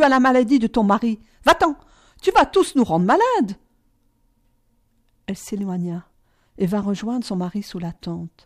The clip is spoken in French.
as la maladie de ton mari. Va-t'en, tu vas tous nous rendre malades. Elle s'éloigna et vint rejoindre son mari sous la tente.